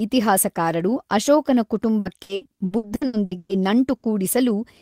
ಇತಿಹಾಸಕಾರರು ಅಶೋಕನ ಕುಟುಂಬಕ್ಕೆ ಬುದ್ಧನೊಂದಿಗೆ ನಂಟು ಕೂಡಿಸಲು